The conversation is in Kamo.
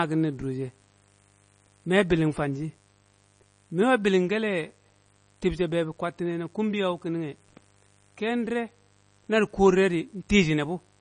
makin ne dure she, me biling fanshi, mi we biling kele tib she bebi kwattine na kumbiyaa wu kiring ngye, ken diro na di kol we dire di, nti shir ē bu,